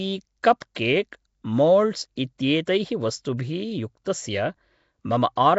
P cupcake moulds इत्येतैः वस्तुभिः युक्तस्य मम